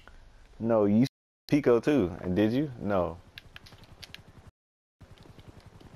No, you Pico too. And did you? No.